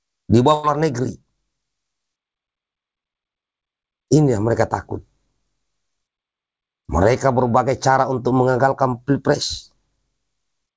dibawa ke luar negeri. Ini yang mereka takut. Mereka berbagai cara untuk mengagalkan pilpres.